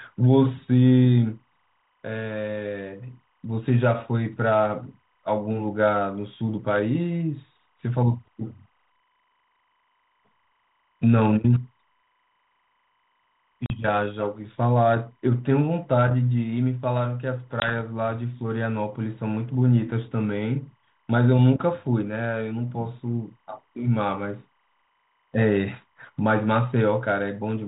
Você É, Você já foi para algum lugar no sul do país? Você falou, não, nem- já, já ouvi falar. Eu tenho vontade de ir. Me falaram que as praias lá de Florianópolis são muito bonitas também, mas eu nunca fui, né? Eu não posso afirmar, mas é, mas Maceió, cara, é bom